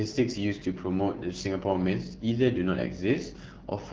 used to promote the Singapore myth either do not exist or fall